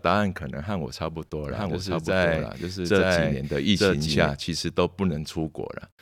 答案可能和我差不多啦，就是在这几年的疫情下，其实都不能出国了。